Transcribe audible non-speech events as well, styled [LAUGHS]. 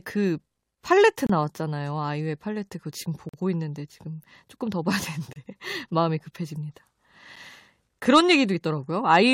그 팔레트 나왔잖아요. 아이유의 팔레트 그거 지금 보고 있는데 지금 조금 더 봐야 되는데 [LAUGHS] 마음이 급해집니다. 그런 얘기도 있더라고요.